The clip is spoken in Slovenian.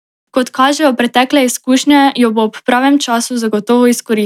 Kot kažejo pretekle izkušnje, jo bo ob pravem času zagotovo izkoristil.